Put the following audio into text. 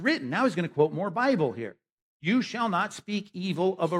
written. Now he's going to quote more Bible here. You shall not speak evil of a